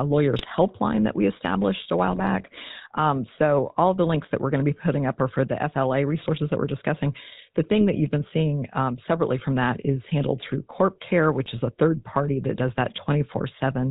Lawyers Helpline that we established a while back. Um, so, all the links that we're going to be putting up are for the FLA resources that we're discussing. The thing that you've been seeing um, separately from that is handled through Corp Care, which is a third party that does that 24 7